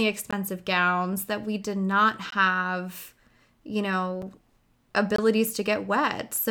expensive gowns that we did not have, you know, abilities to get wet.